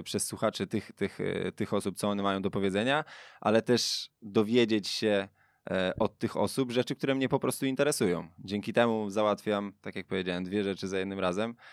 przez słuchaczy tych, tych, e, tych osób, co one mają do powiedzenia, ale też dowiedzieć się, E, od tych osób rzeczy, które mnie po prostu interesują. Dzięki temu załatwiam, tak jak powiedziałem, dwie rzeczy za jednym razem,